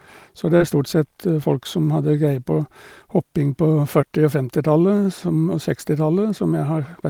Så det er stort sett folk som hadde greie på hopping på førti- og femtitallet som og sekstitallet, som jeg har